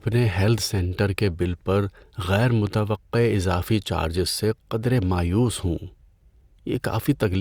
اپنے health centre کے bill پر غیر متوقع اضافی چارجز سے قدرے مایوس ہوں، یہ کافی